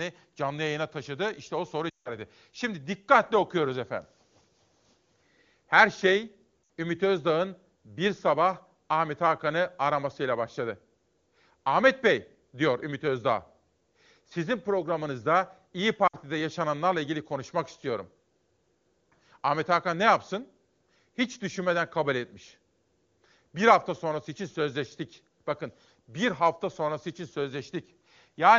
canlı yayına taşıdı? İşte o soru işareti. Şimdi dikkatle okuyoruz efendim. Her şey Ümit Özdağ'ın bir sabah Ahmet Hakan'ı aramasıyla başladı. Ahmet Bey diyor Ümit Özdağ. Sizin programınızda İyi Parti'de yaşananlarla ilgili konuşmak istiyorum. Ahmet Hakan ne yapsın? Hiç düşünmeden kabul etmiş. Bir hafta sonrası için sözleştik. Bakın bir hafta sonrası için sözleştik. Yani